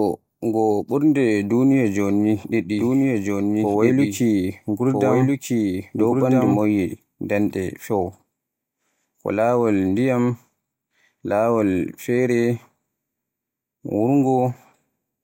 on ngoo ɓurnde aduna jooni ɗiɗi ko: waylu nguurndam ɗow ɓandu. Mmloƴƴi daande fow Ko laawol ndiyam, laawol feere, wuurgo,